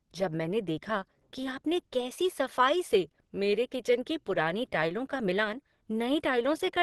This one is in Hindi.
जब मैंने देखा कि आपने कैसी सफाई से मेरे किचन की पुरानी टाइलों का मिलान नई टाइलों से